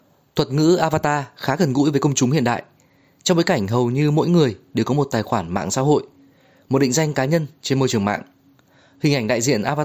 Thuật ngữ avatar khá gần gũi với công chúng hiện đại. Trong bối cảnh hầu như mỗi người đều có một tài khoản mạng xã hội, một định danh cá nhân trên môi trường mạng. Hình ảnh đại diện